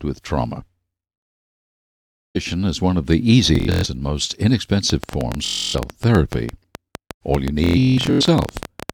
with trauma. Meditation is one of the easiest and most inexpensive forms self therapy. All you need is yourself